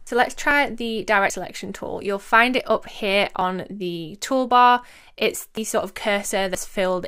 So let's try the direct selection tool. You'll find it up here on the toolbar. It's the sort of cursor that's filled